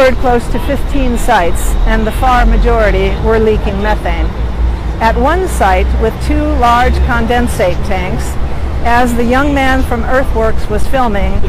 close to 15 sites, and the far majority were leaking methane. At one site, with two large condensate tanks, as the young man from Earthworks was filming,